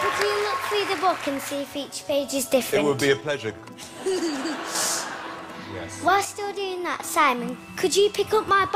could you look through the book and see if each page is different? It would be a pleasure. yes. While still doing that, Simon, could you pick up my